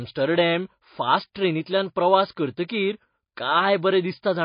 Amsterdam fast ट्रेनींतल्यान प्रवास करतकीर काय बरें दिसता